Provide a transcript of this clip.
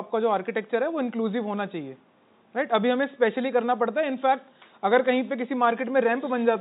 आपका जो आर्किटेक्चर है वो इंक्लूसिव होना चाहिए राइट अभी हमें स्पेशली करना पड़ता है इनफैक्ट अगर कहीं पे किसी मार्केट में रैंप बन जाता